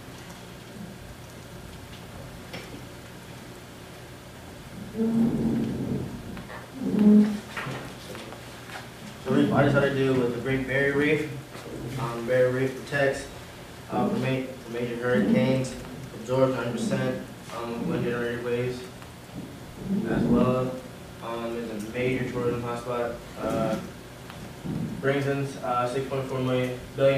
I just had to do with the Great Barrier Reef. Um, Barrier Reef protects uh, from major hurricanes, absorbs 100% um, wind generated waves, as well um, is a major tourism hotspot. Uh, brings in uh, $6.4 million, billion